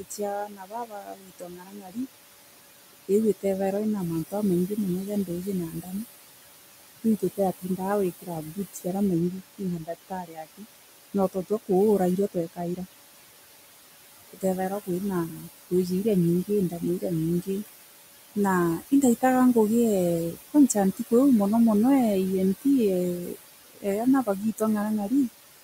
cia aana baa bagwitwa ngarangari iu itaethairwa iina mantu jamaingi mono ja nduuji na damu iu tututindaga gwikira boot jaria maingi tinga daktari aki no twatu kuura irio twakaira kutaithaira kwaina nduuji ira nyingi damu iria nyingi na indaitaga ngugi el kwaja ntuku iu monomono ee ENT ee aana bagiitwa ngarangari